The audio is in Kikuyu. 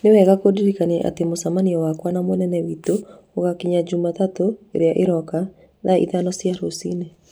Nĩ wega kũndirikania atĩ mũcemanio wakwa na mũnene witũ ũgaakinya Jumatatu ĩrĩa ĩroka, thaa ithano cia rũcinĩ